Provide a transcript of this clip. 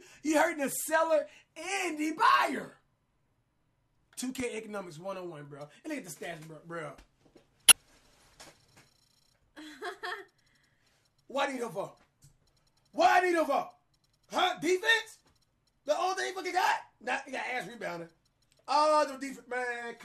you hurting the seller and the buyer. 2K Economics 101, bro. And look at the stats, bro. bro. Why do you vote? Why do you vote? Huh? Defense? The only thing fucking got? Not you got ass rebounding. Oh, the defense. Man,